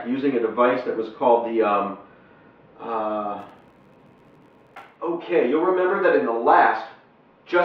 using a device that was called the, um, uh, okay, you'll remember that in the last,